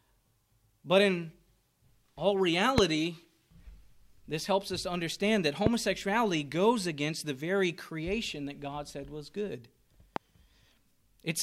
But in all reality, this helps us understand that homosexuality goes against the very creation that God said was good. It's